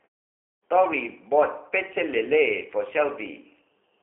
Torrie bought Pecel Lele for Shelvie